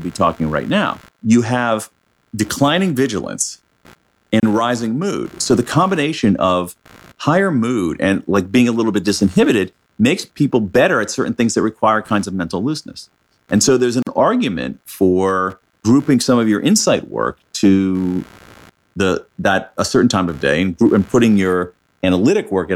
be talking right now, you have declining vigilance and rising mood. So the combination of higher mood and like being a little bit disinhibited makes people better at certain things that require kinds of mental looseness. And so there's an argument for grouping some of your insight work to the that a certain time of day and group, and putting your analytic work at